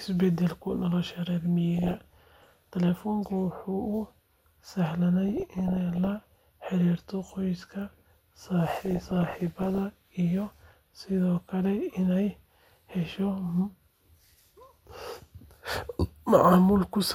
reer miiga, wuxuu usahle inaay la xariirta qoyska, waxaa